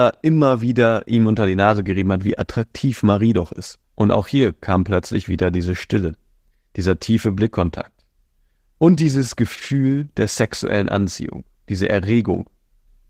immer wieder ihm unter die Nase gerieben hat, wie attraktiv Marie doch ist. Und auch hier kam plötzlich wieder diese Stille, dieser tiefe Blickkontakt. Und dieses Gefühl der sexuellen Anziehung, diese Erregung.